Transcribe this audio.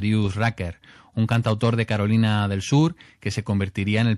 Darius Racker, un cantautor de Carolina del Sur que se convertiría en el